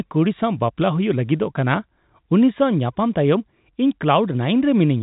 ᱠᱩᱲᱤ ᱥᱟᱣ ᱵᱟᱯᱞᱟ ᱦᱩᱭᱩᱜ ᱞᱟᱹᱜᱤᱫᱚᱜ ᱠᱟᱱᱟ, ᱩᱱᱤ ᱥᱟᱶ ᱧᱟᱯᱟᱢ ᱛᱟᱭᱚᱢ ᱤᱧ ᱠᱞᱟᱣᱩᱰ ᱱᱟᱭᱤᱱ ᱨᱮ ᱢᱤᱱᱟᱹᱧᱟ